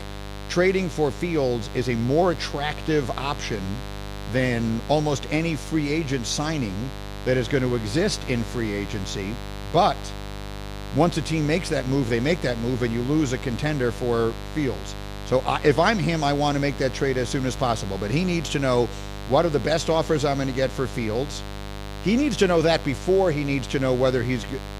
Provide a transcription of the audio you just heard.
trading for Fields is a more attractive option than almost any free agent signing that is going to exist in free agency. But once a team makes that move, they make that move, and you lose a contender for Fields. So I, if I'm him, I want to make that trade as soon as possible. But he needs to know what are the best offers I'm going to get for Fields. He needs to know that before he needs to know whether he's